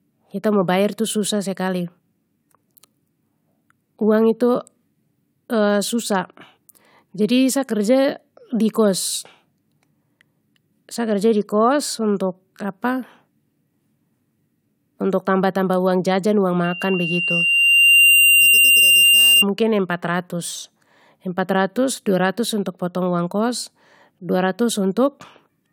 kita mau bayar tu susah sekali. Uang itu susah, jadi sa kerja di kos. Sa kerja di kos, untuk untuk tambah tambah uang jajan uang makan begitu, tapi itu tida besar mungkin empat ratus, empat ratus dua ratus untuk potong uang kos dua ratus untuk.